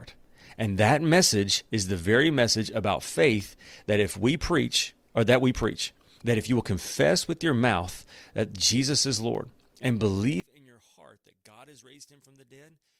And that message is the very message about faith that if we preach, or that we preach, that if you will confess with your mouth that Jesus is Lord, and believe in your heart that God has raised him from the dead,